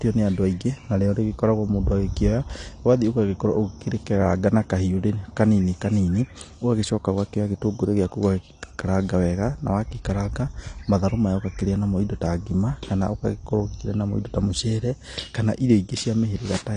nĩ andũ aingĩ, narĩo rĩgĩkoragwo mũndũ agĩkĩonya ũgathie ũgagĩkorwo ũkĩrĩkeranga na kahiu rĩ kanini kanini ũgĩcoka ũgakĩoya gĩtũngũrúú gĩúakũ ũgagĩkaranga wega na wagĩkaranga, matharũ maya ũgakĩrĩa namũ indo ta ngima kana ũgagĩkorwo ũkĩrĩa namo indo ta mũcere kana irio ingĩ cĩa mĩhĩrĩga ta